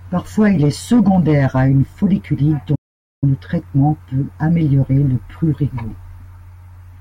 Parfois, il est secondaire à une folliculite dont le traitement peut améliorer le prurigo.